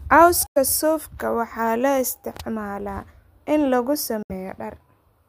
Cawska suufka waxaa loo isticmaalaa in lagu sameeyo dhar.